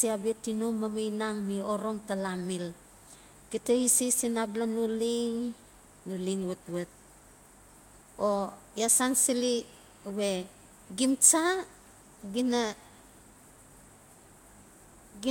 abia tino mamainang mi orong tala mil. Gita eses sin abala no leng no leng watwat o ya sansili we gim cha gina